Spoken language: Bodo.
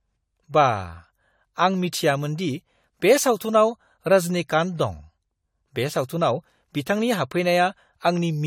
बाह! आं मिथियामोन दि बे सावथुनाव रजनीकान्त दं। बे सावथुनाव बिथांनि हाबफैनाया आंनि